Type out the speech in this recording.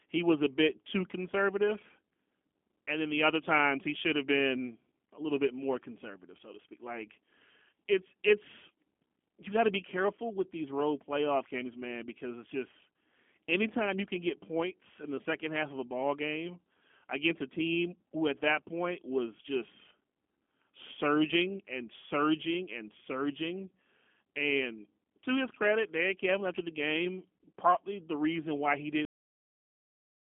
he was a bit too conservative, and then the other times he should have been a little bit more conservative, so to speak. Like it's it's you got to be careful with these road playoff games, man, because it's just anytime you can get points in the second half of a ball game against a team who at that point was just surging and surging and surging and to his credit, Dan Campbell after the game, partly the reason why he did players,